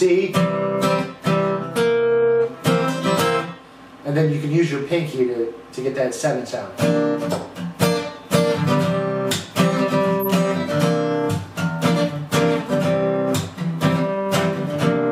C. And then you can use your pinky to, to get that seven sound.